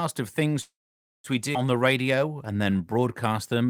of things we did on the radio and then broadcast them